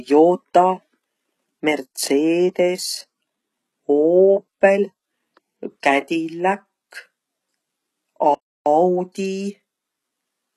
Toyota, Mercedes, Opel, Cadillac, Audi,